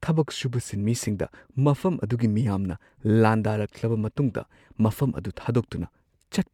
ꯊꯕꯛ ꯁꯨꯕ ꯁꯤꯟꯃꯤꯁꯤꯡꯗ ꯃꯐꯝ ꯑꯗꯨꯒꯤ ꯃꯤꯌꯥꯝꯅ ꯂꯥꯟꯗꯥꯔꯛꯂꯕ ꯃꯇꯨꯡꯗ ꯃꯐꯝ ꯑꯗꯨ ꯊꯥꯗꯣꯛꯇꯨꯅ ꯆꯠꯄ